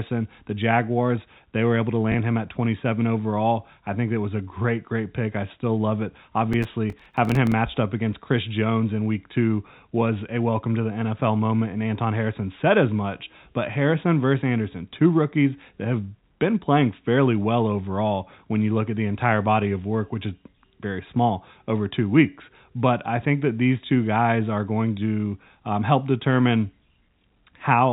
Harrison. The Jaguars, they were able to land him at 27 overall. I think it was a great, great pick. I still love it. Obviously, having him matched up against Chris Jones in week two was a welcome to the NFL moment, and Anton Harrison said as much. But Harrison versus Anderson, two rookies that have been playing fairly well overall when you look at the entire body of work, which is very small over two weeks. But I think that these two guys are going to um, help determine how